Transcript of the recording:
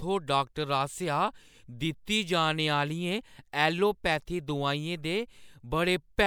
doctor आसेआ दित्ती जाने आह्‌लियें एलोपैथी दोआइयें दे बड़े